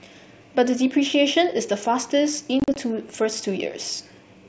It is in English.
but the depreciation is the fastest in the two first two years